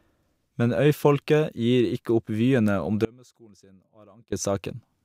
Men øyfolket gir ikke opp vyene om anket saken.